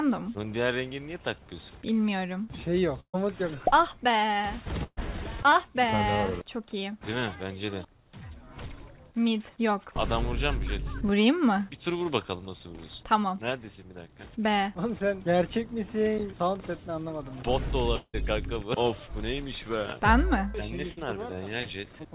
Efendim? Bunun diğer rengini niye takıyorsun? Bilmiyorum. Şey yok, komut yok. Ah be. Ah be. Çok iyi. Değil mi? Bence de. Mid. Yok. Adam vuracağım mı jet? Vurayım mı? Bir tur vur bakalım nasıl vuruyorsun. Tamam. Neredesin bir dakika? B. Oğlum sen gerçek misin? Sound tap anlamadım. Bot da olabilir kanka bu. Of bu neymiş be. Ben mi? Sen Şey, nesin kusura harbiden bakma. ya jet?